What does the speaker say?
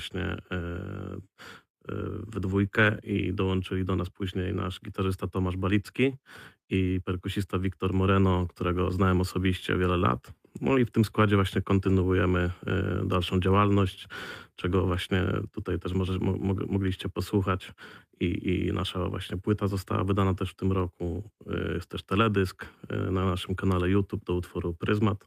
właśnie y, y, we dwójkę i dołączyli do nas później nasz gitarzysta Tomasz Balicki i perkusista Wiktor Moreno, którego znałem osobiście wiele lat. No i w tym składzie właśnie kontynuujemy dalszą działalność, czego właśnie tutaj też może, mogliście posłuchać I, i nasza właśnie płyta została wydana też w tym roku. Jest też teledysk na naszym kanale YouTube do utworu Pryzmat.